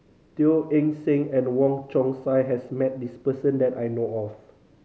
Teo Eng Seng and Wong Chong Sai has met this person that I know of